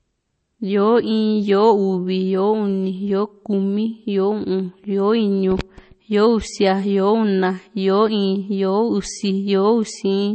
yó´o in, yó´o uvi, yó´o uni, yó´o kumi, yó´o u´n, yó´o iñu, yó´o usia, yó´o una, yó´o íín, yó´o usi, yó´o usi in,